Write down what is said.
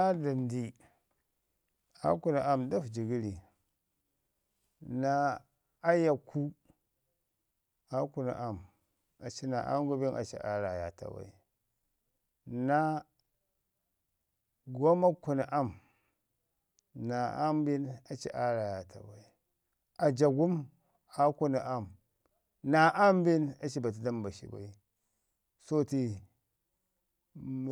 naa aa kunu am da vəji gəri, naa ayaku aa kunu am, aci naa am gu bu aci aa tayata bai. Naa gwamak kunu am, naa am bin aci aa tayaata bai. Ajagum, aa kunu am, naa am bin, aci bata da mbashi bai, sotai